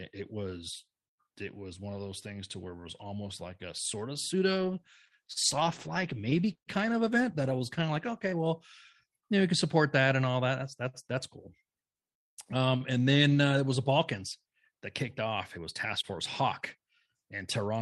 it was it was one of those things to where it was almost like a sort of pseudo soft like maybe kind of event that I was kind of like okay well you know you can support that and all that that's that's that's cool um, and then uh, it was the Balkans that kicked off it was Task Force Hawk and Tirana